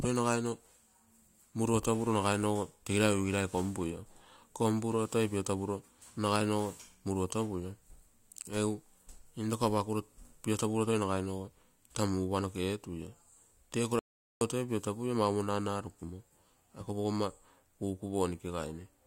toi nagai uro, muruotopuro nagai nogo tegirai uigirai kompuio, kompuro toi piotopuro nagainogo muruotopui. Egu intoko apakuro piotopuro toi nagainogo taa mugupa noke etuio. Teo koro toi piotopuio, nana rukumo ako pogomma kuku ponikegaine.